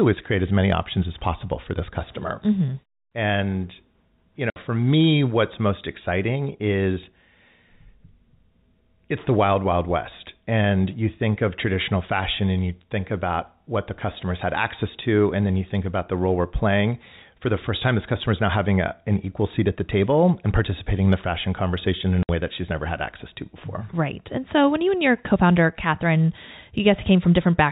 is create as many options as possible for this customer. Mm-hmm. And you know, for me, what's most exciting is it's the wild, wild west. And you think of traditional fashion and you think about what the customers had access to, and then you think about the role we're playing for the first time, this customer is now having a, an equal seat at the table and participating in the fashion conversation in way that she's never had access to before. Right. And so when you and your co-founder, Kathryn, you guys came from different